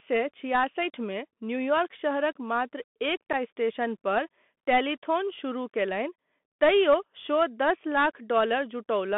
सए छियासठिमे न्यूयॉर्क शहरक मात्र एकटा स्टेशनपर टेलीथॉन शुरू कयलनि तइयो शो दस लाख डॉलर जुटौलक।